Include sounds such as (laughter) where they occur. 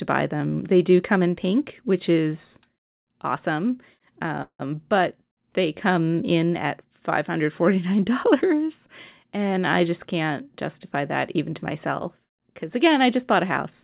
to buy them. They do come in pink, which is awesome, um, but they come in at five hundred forty nine dollars, (laughs) and I just can't justify that even to myself. Because again, I just bought a house,